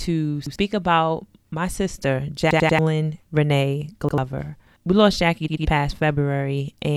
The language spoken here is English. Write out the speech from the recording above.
to speak about my sister, Jacqueline Renee Glover. We lost Jackie this past February,